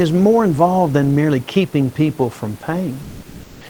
is more involved than merely keeping people from pain.